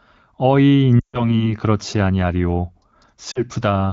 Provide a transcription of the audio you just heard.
어이 인정이 그렇지 아니하리오. 슬프다.